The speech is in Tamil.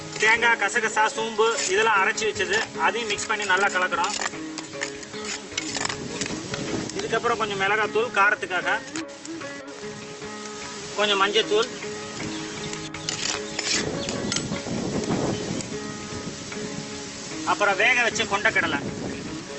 தேங்காய் கசகசா சூம்பு இதெல்லாம் அரைச்சி வச்சது அதையும் மிக்ஸ் பண்ணி நல்லா கலக்கிறோம் இதுக்கப்புறம் கொஞ்சம் மிளகாத்தூள் காரத்துக்காக கொஞ்சம் மஞ்சத்தூள் அப்புறம் வேக வச்சு கொண்டக்கடலை